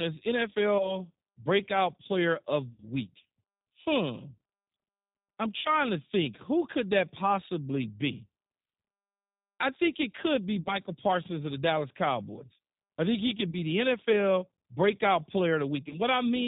as NFL breakout player of the week? Hmm. I'm trying to think who could that possibly be? I think it could be Micah Parsons of the Dallas Cowboys. I think he could be the NFL breakout player of the week. what I mean